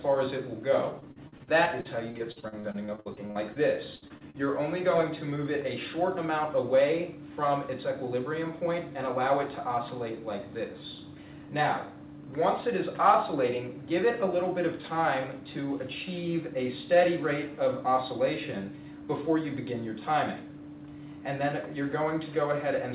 far as it will go. That is how you get springs ending up looking like this. You're only going to move it a short amount away from its equilibrium point and allow it to oscillate like this. Now, once it is oscillating, give it a little bit of time to achieve a steady rate of oscillation before you begin your timing. And then you're going to go ahead and